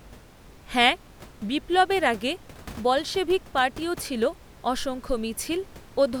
হ্যাঁ, বিপ্লবের আগে, বলশেভিক পার্টিও ছিল, অসংখ্য মিছিল, ও,